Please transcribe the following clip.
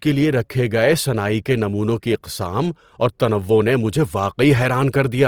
کے لیے رکھے گئے صناعی کے نمونوں کی اقسام اور تنوع نے مجھے واقعی حیران کر دیا۔